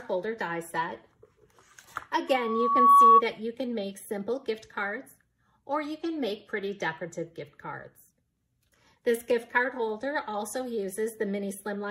holder die set. Again, you can see that you can make simple gift cards or you can make pretty decorative gift cards. This gift card holder also uses the mini slimline